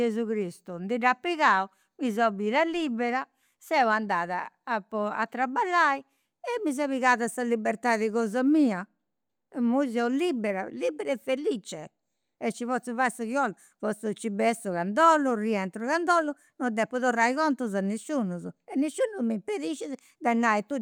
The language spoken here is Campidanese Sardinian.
Gesù Gristu ndi dda pigau mi seu bida libera, seu andada a po traballai e mi seu pigada sa libertadi cosa mia. Imui seu libera, libera e felice, e nci potzu fai su chi 'ollu, nci bessu cand'ollu, rientru, non depu torrai contus a nisciunus e nisciunu m' impediscit de nai, tui